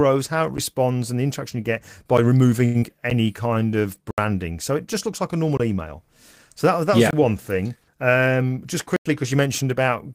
grows, how it responds, and the interaction you get by removing any kind of branding. So it just looks like a normal email. So that was that was yeah. one thing. Um, just quickly, because you mentioned about